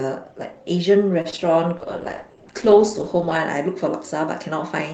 a like Asian restaurant or like close to home one I look for laksa but cannot find